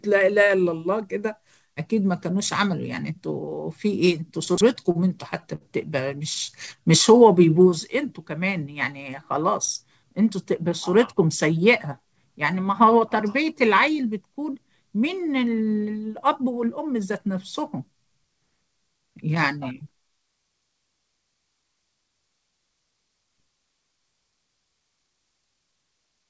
لا اله الا الله كده اكيد ما كانوش عملوا يعني انتوا في ايه انتوا صورتكم انتوا حتى بتقبل مش مش هو بيبوظ انتوا كمان يعني خلاص انتوا تقبل صورتكم سيئة يعني ما هو تربية العيل بتكون من الأب والأم ذات نفسهم يعني